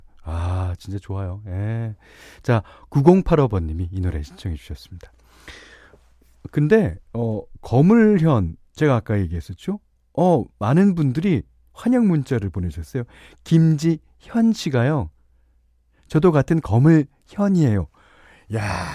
아 진짜 좋아요. 예. 자 9085번님이 이 노래 신청해 주셨습니다. 근데 어 거물현 제가 아까 얘기했었죠. 어 많은 분들이 환영 문자를 보내셨어요 김지현 씨가요. 저도 같은 검을 현이에요. 야,